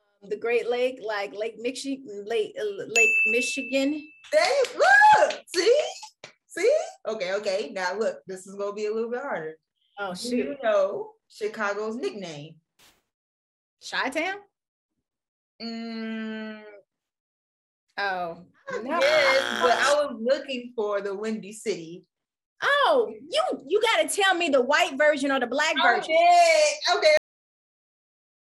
the Great Lake, like Lake Michigan, Lake uh, Lake Michigan. There, look, see, see. Okay, okay. Now look, this is gonna be a little bit harder. Oh, shoot. Do you know Chicago's nickname? Chi Town? Mm, oh. No. Yes, but I was looking for the Windy City. Oh, you you gotta tell me the white version or the black version. Okay, okay,